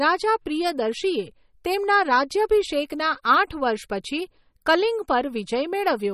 રાજા પ્રિયદર્શીએ તેમના રાજ્યાભિષેકના આઠ વર્ષ પછી કલિંગ પર વિજય મેળવ્યો.